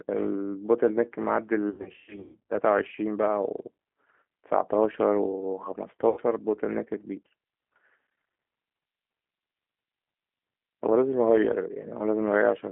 البوتل نيك معدي ال 20 23 بقى و 19 و 15 بوتل نيك كبير هو لازم يغير يعني هو لازم يغير عشان